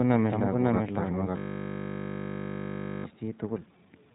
Tam koname lagok ak barnotik